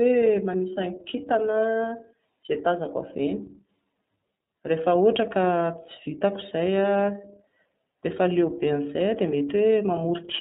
hoe manisa ny kintana izay tazako avy eny, rehefa ohatra ka tsy vitako izay, rehefa leo be an'izay aho dia mety hoe mamoron-kira